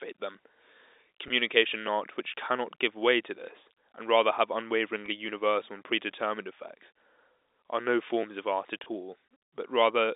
them communication art, which cannot give way to this, and rather have unwaveringly universal and predetermined effects, are no forms of art at all, but rather